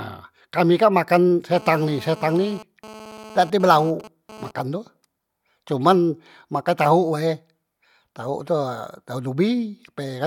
nah kami kak makan setang ni setang ni dak tek belaok makan tu, cuman makek tahok wae, tahok tu e daon ubi ape